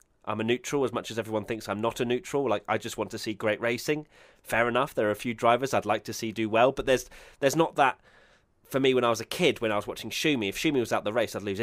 I'm a neutral as much as everyone thinks I'm not a neutral. Like I just want to see great racing. Fair enough. There are a few drivers I'd like to see do well, but there's there's not that for me when I was a kid when I was watching Shumi. If Shumi was out the race, I'd lose